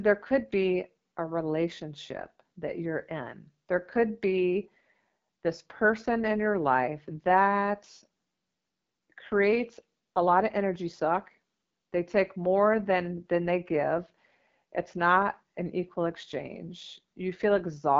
there could be a relationship that you're in. There could be this person in your life that creates a lot of energy suck. They take more than than they give. It's not an equal exchange. You feel exhausted